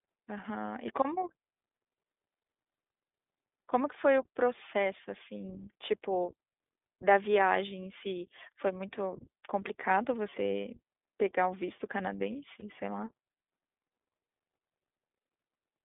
Aham. E como, como que foi o processo, assim, tipo, da viagem em si? Foi muito complicado você pegar o visto canadense, sei lá?